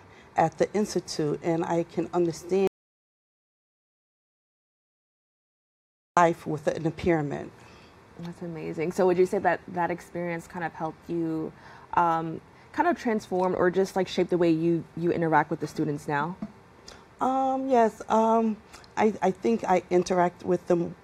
at the Institute, and I can understand life with an impairment. That's amazing. So, would you say that that experience kind of helped you um, kind of transform or just like shape the way you, you interact with the students now? Um, yes. Um, I, I think I interact with them